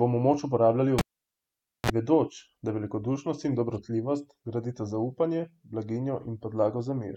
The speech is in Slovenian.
bomo moč uporabljali vedoč, da velikodušnost in dobrotljivost gradita zaupanje, blaginjo in podlago za mir?